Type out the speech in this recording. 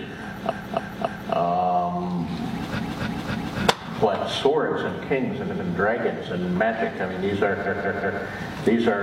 Um, but swords and kings and dragons and magic, I mean, these are, these are